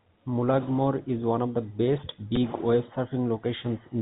Mullaghmore is one of the best big wave surfing locations in